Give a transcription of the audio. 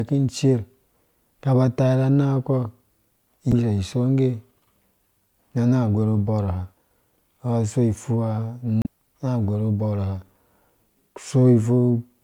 kiciir ka ba atayi ra ananga kɔɔ iso isongge na anang agweru ubɔrh ha umbɔ aka aso ifva, na agweru ubɔrh ha a ifu